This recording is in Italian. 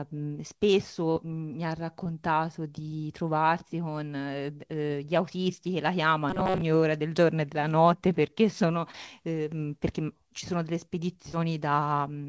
a- mh, spesso mh, mi ha raccontato di trovarsi con eh, d- eh, gli autisti che la chiamano ogni ora del giorno e della notte perché sono ehm, perché ci sono delle spedizioni da,